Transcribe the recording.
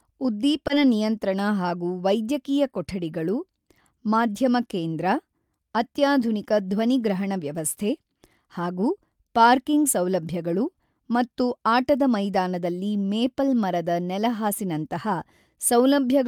ಉದ್ದೀಪನ ನಿಯಂತ್ರಣ ಹಾಗೂ ವೈದ್ಯಕೀಯ ಕೊಠಡಿಗಳು, ಮಾಧ್ಯಮ ಕೇಂದ್ರ, ಅತ್ಯಾಧುನಿಕ ಧ್ವನಿಗ್ರಹಣ ವ್ಯವಸ್ಥೆ ಹಾಗೂ ಪಾರ್ಕಿಂಗ್ ಸೌಲಭ್ಯಗಳು ಮತ್ತು ಆಟದ ಮೈದಾನದಲ್ಲಿ ಮೇಪಲ್ ಮರದ ನೆಲಹಾಸಿನಂತಹ